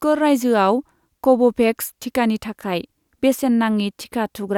रायजोआव कव'भेक्स थिखानि थाखाय बेसेन नाङि थिखा थुग्रा